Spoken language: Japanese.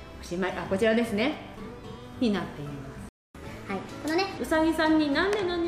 おしまいあこちらですねになっています、はい、このねうさぎさんに何で何